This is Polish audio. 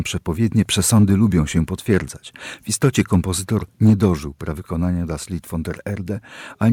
przepowiednie, przesądy lubią się potwierdzać. W istocie kompozytor nie dożył prawykonania Das Lied von der Erde ani